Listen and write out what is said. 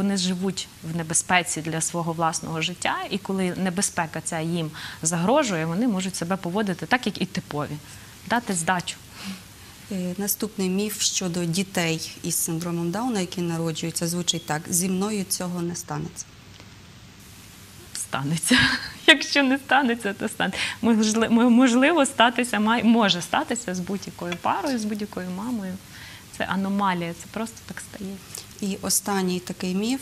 вони живуть в небезпеці для свого власного життя, і коли небезпека ця їм загрожує, вони можуть себе поводити так, як і типові, дати здачу. Е, наступний міф щодо дітей із синдромом Дауна, які народжуються, звучить так: зі мною цього не станеться станеться. Якщо не станеться, то стане. Можливо, статися може статися з будь-якою парою, з будь-якою мамою. Це аномалія, це просто так стає. І останній такий міф